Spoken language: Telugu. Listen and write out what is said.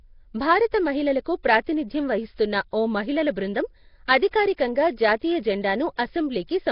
భారత మహిళలకు ప్రాతినిధ్యం వహిస్తున్న ఓ మహిళల బృందం, అధికారికంగా జాతీయ జెండాను అసెంబ్లీకి